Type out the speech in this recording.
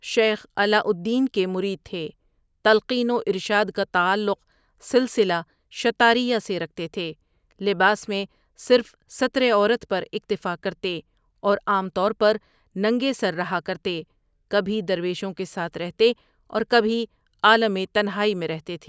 شیخ علاؤادلدین کے مرید تھے تلقین و ارشاد کا تعلق سلسلہ شطاریہ سے رکھتے تھے لباس میں صرف ستر عورت پر اکتفا کرتے اور عام طور پر ننگے سر رہا کرتے کبھی درویشوں کے ساتھ رہتے اور کبھی عالم تنہاٗئی میں رہتے